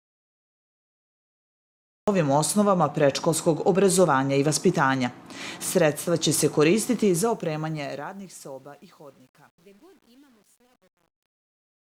novim osnovama prečkolskog obrazovanja i vaspitanja. Sredstva će se koristiti za opremanje radnih soba i hodnika. Gde god imamo slobodan prostor,